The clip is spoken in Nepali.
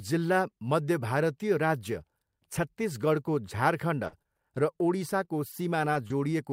जिल्ला मध्य भारतीय राज्य छत्तिसगढको झारखण्ड र ओडिसाको सिमाना जोडिएको